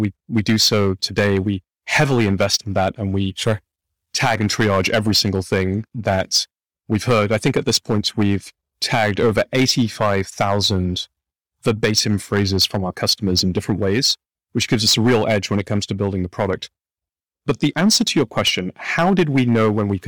We, we do so today. We heavily invest in that and we sure. tag and triage every single thing that we've heard. I think at this point, we've tagged over 85,000 verbatim phrases from our customers in different ways, which gives us a real edge when it comes to building the product. But the answer to your question, how did we know when we could